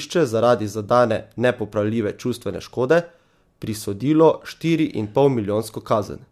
zaradi zadane nepopravljive čustvene škode prisodilo štiriinpolmilijonsko kazen.